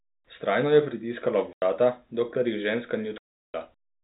Vztrajno je pritiskala ob vrata, dokler jih ženska ni